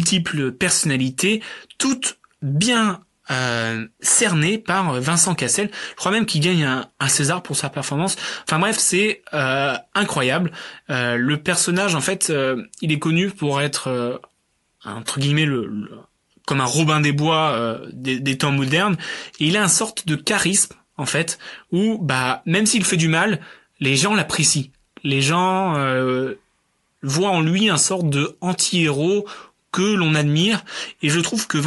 multiples personnalités, toutes bien cernées par Vincent Cassel. Je crois même qu'il gagne un, César pour sa performance. Enfin bref, c'est incroyable. le personnage, en fait, il est connu pour être, entre guillemets, le, comme un Robin des Bois des, des, temps modernes. Et il a une sorte de charisme en fait, où bah même s'il fait du mal, les gens l'apprécient. Les gens euh, voient en lui un sort de anti-héros que l'on admire. Et je trouve que